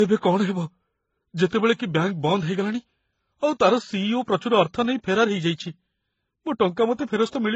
ଏବେ କ'ଣ ହେବ, ଯେତେବେଳେ କି ବ୍ୟାଙ୍କ ବନ୍ଦ ହେଇଗଲାଣି ଆଉ ତା'ର ସି.ଇ.ଓ. ପ୍ରଚୁର ଅର୍ଥ ନେଇ ଫେରାର ହେଇଯାଇଛି? ମୋ ଟଙ୍କା ମୋତେ ଫେରସ୍ତ ମିଳିବ